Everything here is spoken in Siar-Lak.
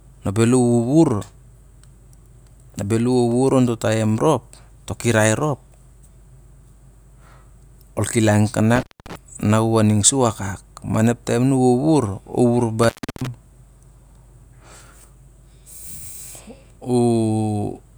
na bel u wuwur na bel u wuwur onto taim rpo, to kirai rop, ol kilangi nak u anung sa u wakak. Taim na u wuwur u-